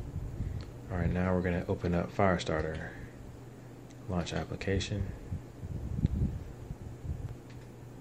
All right, now we're gonna open up Firestarter, launch application,